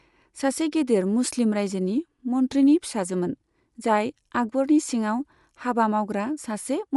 सासे गेदेर मुस्लिम रायजोनि मन्थ्रिनि फिसाजोमोन, जाय आकबरनि सिङाव हाबा मावग्रा सासे